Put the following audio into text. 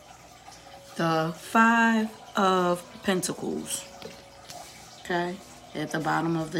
The Five of Pentacles. Okay. At the bottom of the